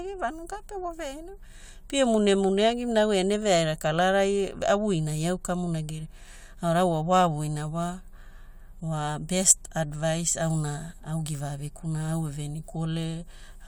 vanugape waveaina wa pie munemune agimu, ne ogiana neveaina kalarai avuina ai au kamonagira. Ne aurai ne au wa wavuina wa wa best advise auna au givaavikuna au evenikuole